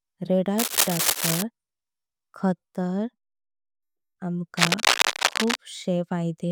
radar detector खातीर आमका खूपसे फायदें